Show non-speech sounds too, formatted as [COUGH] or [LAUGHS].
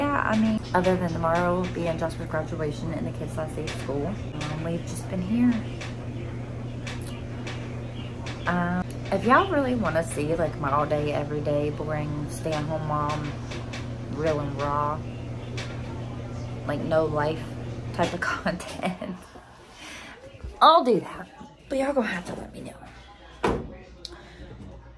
yeah, I mean, other than tomorrow being Jasper's graduation and the kids last day of school, um, we've just been here. Um, if y'all really want to see like my all day, every day, boring, stay at home mom, real and raw, like no life type of [LAUGHS] content. I'll do that. But y'all gonna have to let me know.